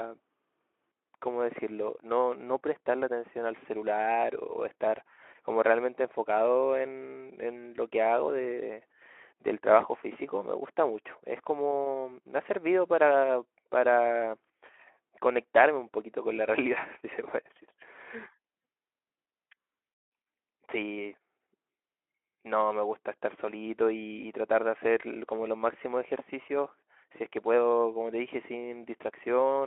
¿cómo decirlo? No, no prestarle atención al celular o estar como realmente enfocado en, en lo que hago de, del trabajo físico, me gusta mucho. Es como, me ha servido para, para conectarme un poquito con la realidad, si se puede decir. Sí, no, me gusta estar solito y, y tratar de hacer l- como los máximos ejercicios, si es que puedo, como te dije, sin distracciones